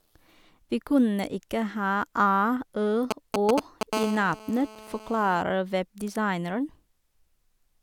Vi kunne ikke ha æ, ø, å i navnet, forklarer webdesigneren.